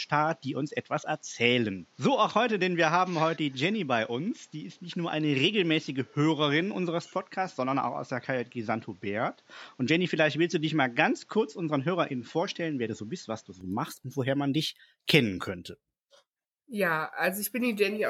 Start, die uns etwas erzählen. So auch heute, denn wir haben heute Jenny bei uns. Die ist nicht nur eine regelmäßige Hörerin unseres Podcasts, sondern auch aus der KJG Santobert. Und Jenny, vielleicht willst du dich mal ganz kurz unseren HörerInnen vorstellen, wer du so bist, was du so machst und woher man dich kennen könnte. Ja, also ich bin die Jenny